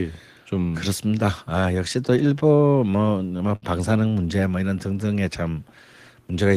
좀 그렇습니다. 아 역시 또 일본 뭐, 뭐 방사능 문제 뭐 이런 등등에 참 문제가